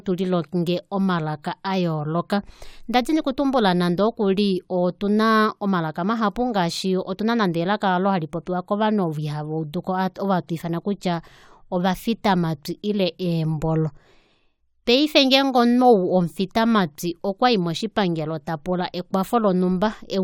tulilonge omalaka ayooloka ndadini okutumbula nande okuli otuna omalaka mahapu ngaashi otuna nande elaka aalo hali popiwa kovanhu ovo ihavauduko ovo hatwiifana kutya ovafita matwi ile eembolo paife ngenge omunhu ou womufitamatwi okwayi moshipangelo tapula ekwafo lonumba